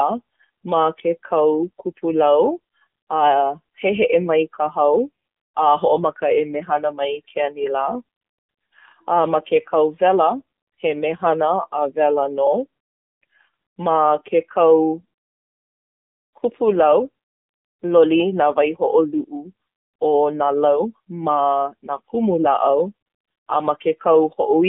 Ma ke kau kupu lau, a heheʻe mai ka hau a hoʻomaka e mehana mai ke anilā. A ma ke kauwela, he mehana a wela nō. Ma ke kau kupulau, loli nā waihoʻoluʻu o nā lau ma nā kumu lāʻau. A me ke kau hoʻoilo,